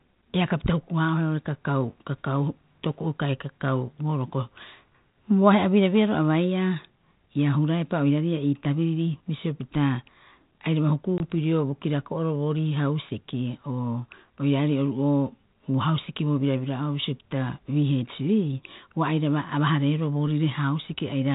eakapita huku- haa'ohe oo kaukau- kakau toku'u kai kakau boroko. Bo ahe'a birabiraro a baia ia huraepa oiraare ii'aa ii tabiriri bisio pita airaba hukubuu pirio bo kirako'oro boorii hausiki. oiraarei oru'oo hausiki bo birabira'oo bisio pita VHV, ua airaba aba- hareeroo booriire hausiki aira